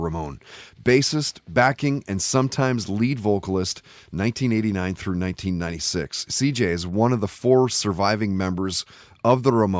Ramone, bassist, backing, and sometimes lead vocalist 1989 through 1996. CJ is one of the four surviving members of the